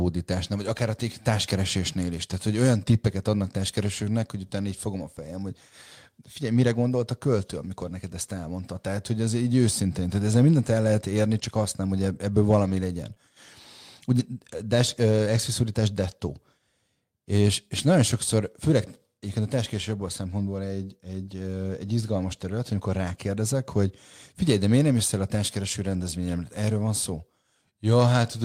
visszahódításnál, vagy akár a társkeresésnél is. Tehát, hogy olyan tippeket adnak társkeresőknek, hogy utána így fogom a fejem, hogy figyelj, mire gondolt a költő, amikor neked ezt elmondta. Tehát, hogy ez így őszintén, tehát ezzel mindent el lehet érni, csak azt nem, hogy ebből valami legyen. Ugye, ex visszahódítás dettó. És, és nagyon sokszor, főleg egyébként a testkés jobb szempontból egy, egy, egy izgalmas terület, amikor rákérdezek, hogy figyelj, de miért nem jössz el a testkereső rendezvényemre? Erről van szó. Ja, hát tudod,